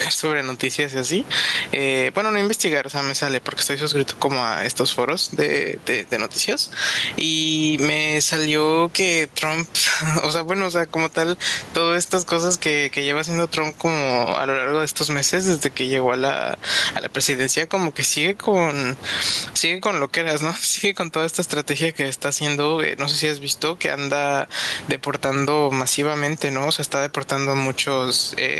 sobre noticias y así. Eh, bueno, no investigar, o sea, me sale porque estoy suscrito como a estos foros de, de, de noticias y me salió que Trump, o sea, bueno, o sea, como tal, todas estas cosas que, que lleva haciendo Trump como a lo largo de estos meses desde que llegó a la, a la presidencia, como que sigue con Sigue con lo que eras, ¿no? Sigue con toda esta estrategia que está haciendo, eh, no sé si has visto, que anda deportando masivamente, ¿no? O sea, está deportando a muchos, eh,